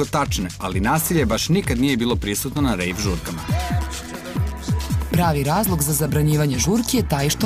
tačne, ali nasilje baš nikad nije bilo prisutno na rave žurkama. Pravi razlog za zabranjivanje žurki je taj što